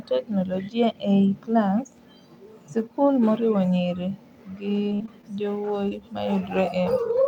teknologia ei klas sikul moriwo nyiri gi jowuoyi mayudre Embu.